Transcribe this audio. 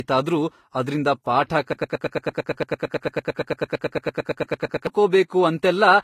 ಆಯ್ತಾದ್ರೂ, ಅದ್ರಿಂದ ಪಾಠ ನೋಡ್ಕೊಬೇಕು ಅಂತೆಲ್ಲ